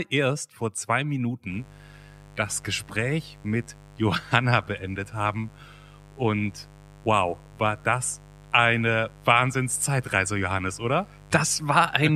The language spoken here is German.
erst vor zwei Minuten das Gespräch mit Johanna beendet haben. Und wow, war das eine Wahnsinnszeitreise, Johannes, oder? Das war ein